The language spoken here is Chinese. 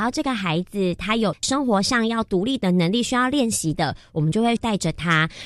要这个孩子他有生活上要独立的能力需要练习的，我们就会带着他，